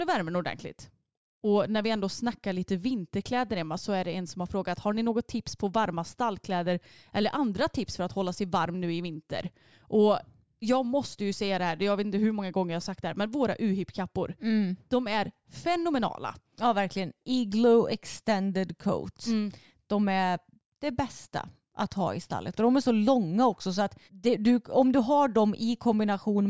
värmen ordentligt. Och när vi ändå snackar lite vinterkläder Emma så är det en som har frågat har ni något tips på varma stallkläder eller andra tips för att hålla sig varm nu i vinter? Och jag måste ju säga det här, jag vet inte hur många gånger jag har sagt det här, men våra UHIP-kappor, mm. de är fenomenala. Ja, verkligen. Iglo Extended Coat. Mm. De är det bästa att ha i stallet. Och de är så långa också så att det, du, om du har dem i kombination